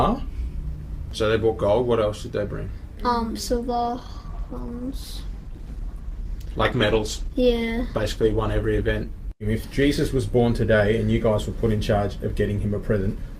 So they bought gold. What else did they bring? Um, silver, bronze. Like medals. Yeah. Basically, won every event. If Jesus was born today and you guys were put in charge of getting him a present,